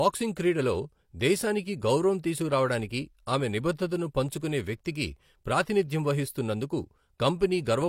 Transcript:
boxing క్రీడలో దేశానికి గౌరవం తీసుకురావడానికి ఆమె నిబద్ధతను పంచుకునే వ్యక్తికి ప్రాతినిధ్యం వహిస్తున్నందుకు కంపెనీ